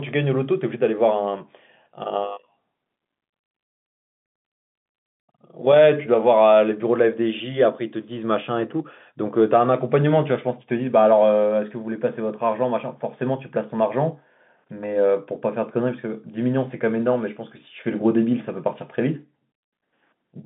tu gagnes au loto, t'es obligé d'aller voir un, un- Ouais, tu dois voir euh, les bureaux de la FDJ, après ils te disent machin et tout. Donc, tu t'as un accompagnement, tu vois. Je pense qu'ils te disent, bah alors, euh, est-ce que vous voulez placer votre argent, machin? Forcément, tu places ton argent, mais euh, pour pas faire de conneries, parce que 10 millions, c'est quand même énorme. Mais je pense que si tu fais le gros débile, ça peut partir très vite.